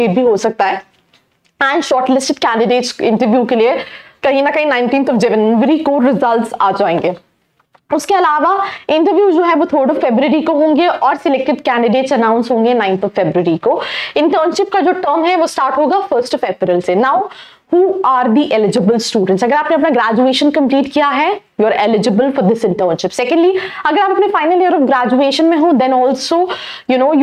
date भी हो सकता है एंड शॉर्टलिस्टेड कैंडिडेट्स इंटरव्यू के लिए कहीं ना कहीं नाइनटीन ऑफ जनवरी को रिजल्ट आ जाएंगे उसके अलावा इंटरव्यू जो है वो थर्ड ऑफ फेब्रवरी को होंगे और सिलेक्टेड कैंडिडेट्स अनाउंस होंगे नाइन्थ ऑफ फेब्रवरी को इंटर्नशिप का जो टर्म है वो स्टार्ट होगा फर्स्ट ऑफ अप्रैल से now who are the eligible students अगर आपने अपना ग्रेजुएशन कंप्लीट किया है you are eligible for this internship secondly अगर आप अपने फाइनल ईयर ऑफ ग्रेजुएशन में हो देन ऑल्सो यू नो